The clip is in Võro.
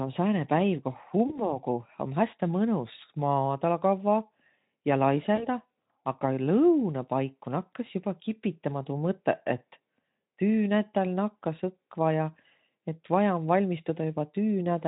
om sääne päiv, ku hummogu om häste mõnus maadaq kavva ja laisõldaq, aga lõuna paiku nakkas joba kipitämä tuu mõtõq, et tüünätäl nakkas õkva ja, et vaia om valmistudaq joba tüünädälis.